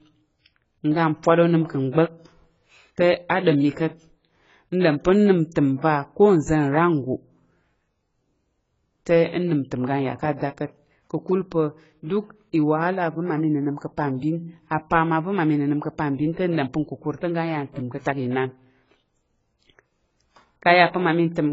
ga npwat ónəm ka̱ gba̱k te adom mi kat. Ndom pa̱ nnəm ntəm va ko nza̱ ra nggo te nnəm ga nya ka̱ dak ka̱t. ka̱kul pa̱ iwahala va̱ mmami kə nənəm ká̱ pa nbin, apámá və nmami kə nənəm kə pa nbin te nɗom pa̱ nkukur te nga nya ntəm ka̱ tak inan. ká á yá pa̱ nmami kə təm